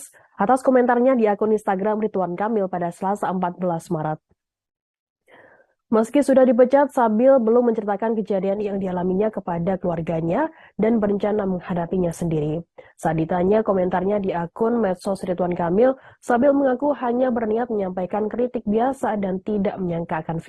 atas komentarnya di akun Instagram Rituan Kamil pada Selasa 14 Maret. Meski sudah dipecat, Sabil belum menceritakan kejadian yang dialaminya kepada keluarganya dan berencana menghadapinya sendiri. Saat ditanya komentarnya di akun medsos Ridwan Kamil, Sabil mengaku hanya berniat menyampaikan kritik biasa dan tidak menyangka akan